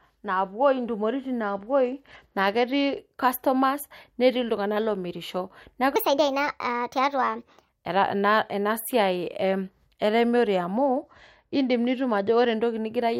ntumoritin naa ketii customers netii iltunganak lolmiriahi neeku isaidia Ina, tiatua ena siai eremore. amu idim aa ore entoki nigira iyie